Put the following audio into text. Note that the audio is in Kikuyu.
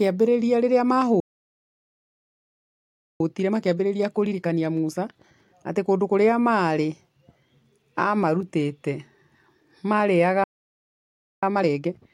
makĩmbĩrĩria, rĩrĩa mahũtire makĩambĩrĩria kũririkania Musa atĩ kũndũ kũrĩa maarĩ amarutĩte marĩaga marenge,